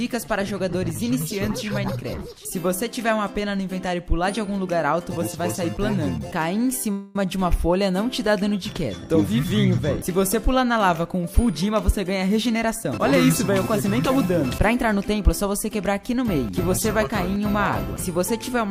Dicas para jogadores iniciantes de Minecraft. Se você tiver uma pena no inventário e pular de algum lugar alto, você vai sair planando. Cair em cima de uma folha não te dá dano de queda. Tô vivinho, velho. Se você pular na lava com um full dima, você ganha regeneração. Olha isso, velho, eu quase nem tô mudando. Pra entrar no templo, é só você quebrar aqui no meio, que você vai cair em uma água. Se você tiver uma